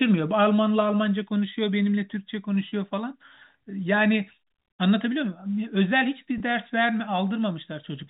Almanla Almanca konuşuyor, benimle Türkçe konuşuyor falan. Yani anlatabiliyor muyum? Özel hiçbir ders verme, aldırmamışlar çocuklara.